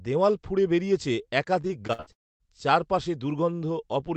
দেওয়াল ফুঁড়ে বেরিয়েছে একাধিক গাছ৷চারপাশে দুর্গন্ধ,